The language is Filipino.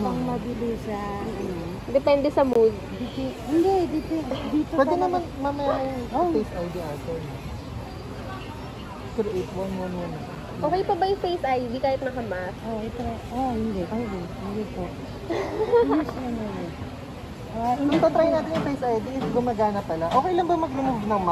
pang mabili sa ano. Depende sa mood. hindi, dito. dito Pwede naman mamaya yung oh. face ID ata. 38111. Okay pa ba yung face ID kahit nakamask? Oo, oh, ito. oh, hindi. Okay, hindi po. Hindi siya naman. Ah, uh, try natin yung Face ID gumagana pala. Okay lang ba mag-remove ng